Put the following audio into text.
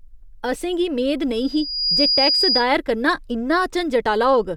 असें गी मेद नेईं ही जे टैक्स दायर करना इन्ना झंजट आह्‌ला होग!